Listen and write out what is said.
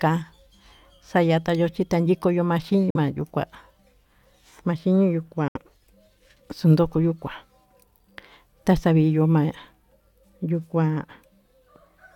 xayan tayo'o chitan yiko yo'o ma'a chinii manruka maxhini yo'o kuá xandoko yuu kuá taxamiyo ma'a yuu kua